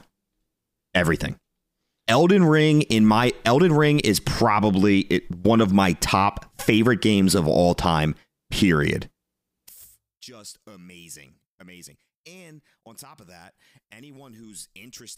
Everything. Elden Ring in my Elden Ring is probably it, one of my top favorite games of all time. Period. Just amazing, amazing. And on top of that, anyone who's interested